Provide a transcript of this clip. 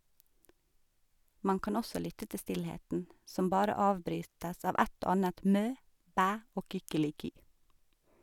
Man kan også lytte til stillheten, som bare avbrytes av ett og annet mø, bæ og kykeliky.